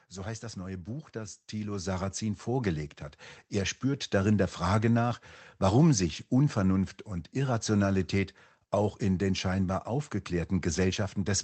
so heißt das neue Buch, das Thilo Sarrazin vorgelegt hat. Er spürt darin der Frage nach, warum sich Unvernunft und Irrationalität auch in den scheinbar aufgeklärten Gesellschaften des